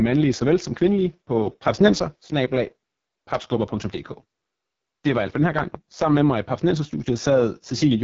mandlige såvel som kvindelige, på papsnenser papskubber.dk. Det var alt for den her gang. Sammen med mig i Papsnenser-studiet sad Cecilie